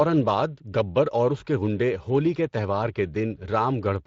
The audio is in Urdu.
فوراً بعد، گبر اور اس کے غنڈے ہولی کے تہوار کے دوران رام گڑھ